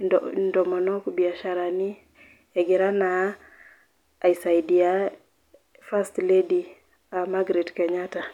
egira aisidia first lady Margaret kenyatta.